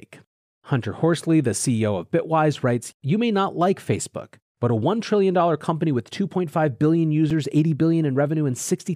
Hunter Horsley, the CEO of Bitwise, writes You may not like Facebook, but a $1 trillion company with 2.5 billion users, 80 billion in revenue, and